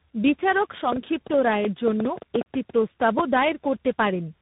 বিচারক সংক্ষিপ্ত রায়ের জন্য একটি প্রস্তাবও দায়ের করতে পারেন।